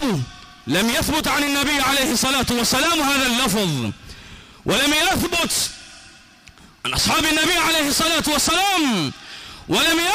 لم يثبت عن النبي عليه الصلاة والسلام هذا اللفظ ولم يثبت عن أصحاب النبي عليه الصلاة والسلام ولم